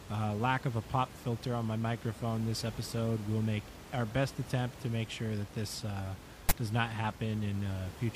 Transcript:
uh, lack of a pop filter on my microphone this episode. We'll make our best attempt to make sure that this uh, does not happen in future